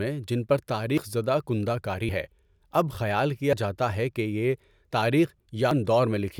جن پر تاریخ زدہ کندہ کاری ہے، اب خیال کیا جاتا ہے کہ یہ تاریخ یاون دور میں لکھی